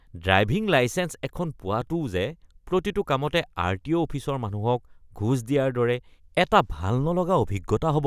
driving licence এখন পোৱাটোও যে প্ৰতিটো কামতে আৰটিঅ’ অফিচৰ মানুহক ঘোচ দিয়াৰ দৰে এটা ভাল নলগা অভিজ্ঞতা হ’ব